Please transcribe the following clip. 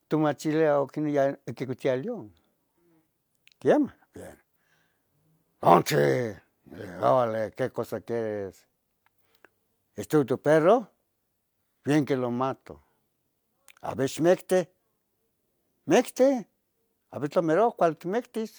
¿tomachilia oquina, quicuitzauilia Leon?. Quemah bien, Onchi, orale que cosa quieres, es tu, tu perro, bien que lo mato ¿aver ixmicti?, ixmicti, aver tla mero cuali itmictis.